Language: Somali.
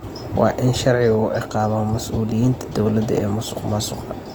Waa in sharcigu ciqaabaa mas'uuliyiinta dawladda ee masuqmaasuqa.